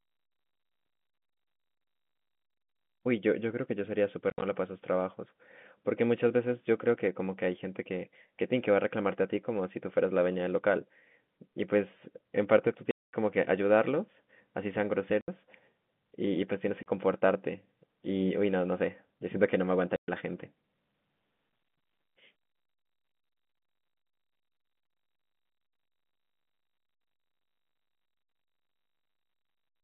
Uy, yo, yo creo que yo sería súper malo para esos trabajos, porque muchas veces yo creo que como que hay gente que, que tiene que va a reclamarte a ti como si tú fueras la dueña del local, y pues en parte tú tienes como que ayudarlos, así sean groseros, y, y pues tienes que comportarte, y uy, no, no sé, yo siento que no me aguantaría la gente.